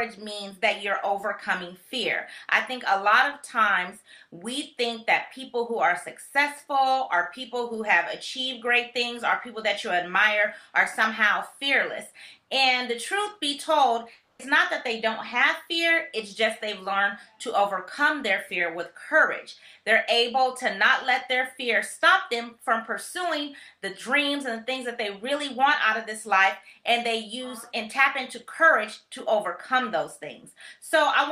means that you're overcoming fear. I think a lot of times we think that people who are successful or people who have achieved great things or people that you admire are somehow fearless. And the truth be told, not that they don't have fear, it's just they've learned to overcome their fear with courage. They're able to not let their fear stop them from pursuing the dreams and the things that they really want out of this life life and they use and tap into courage to overcome those things. So I